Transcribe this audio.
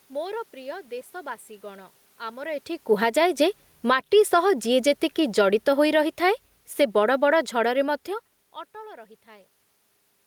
ମୋର ପ୍ରିୟ ଦେଶବାସୀଗଣ, ଆମର ଏଠି କୁହାଯାଏ ଯେ ମାଟି ସହ ଯିଏ ଯେତିକି ଜଡ଼ିତ ହୋଇ ରହିଥାଏ, ସେ ବଡ଼ବଡ଼ ଝଡ଼ରେ ମଧ୍ୟ ଅଟଳ ରହିଥାଏ ।